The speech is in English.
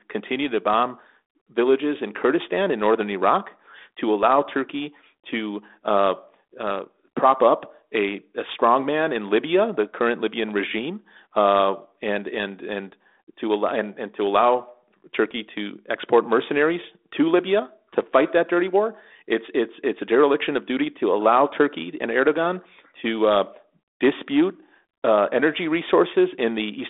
continue to bomb villages in Kurdistan in northern Iraq, to allow Turkey to uh, uh, prop up a, a strongman in Libya, the current Libyan regime, uh, and and and to allow and, and to allow Turkey to export mercenaries to Libya to fight that dirty war. It's it's it's a dereliction of duty to allow Turkey and Erdogan to uh, dispute uh, energy resources in the